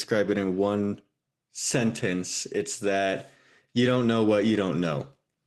describe it in one sentence, it's that you don't know what you don't know.